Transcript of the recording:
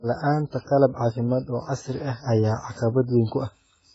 La'aanta qalab caafimaad oo casri ah ayaa caqabad weyn ku ah.